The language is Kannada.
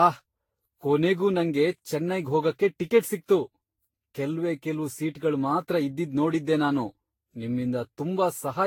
ಆಹ್! ಕೊನೆಗೂ ನಂಗೆ ಚೆನ್ನೈಗ್ ಹೋಗಕ್ಕೆ ಟಿಕೆಟ್ ಸಿಕ್ತು. ಕೆಲ್ವೇ ಕೆಲ್ವು ಸೀಟ್ಗಳ್ ಮಾತ್ರ ಇದ್ದಿದ್ ನೋಡಿದ್ದೆ ನಾನು. ನಿಮ್ಮಿಂದ ತುಂಬಾ ಸಹಾಯ